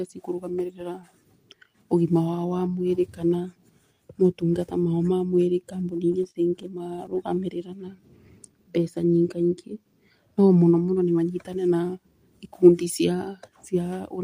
cikũrugamĩrĩra ũgima wao wa mwĩrĩ kana motungata mao ma mwĩrĩ kambuni iria cingĩmarũgamĩrĩa na mbeca nyingaingĩ. No mũno mũno nĩ manyitane na ikundi cia ona